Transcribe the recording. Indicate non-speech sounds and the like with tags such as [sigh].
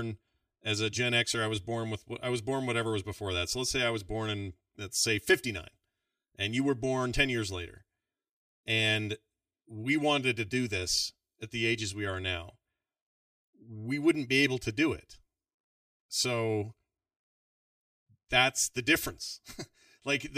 as a Gen Xer, I was born with I was born whatever was before that. So let's say I was born in let's say 59 and you were born 10 years later. And we wanted to do this at the ages we are now. We wouldn't be able to do it. So that's the difference. [laughs] like the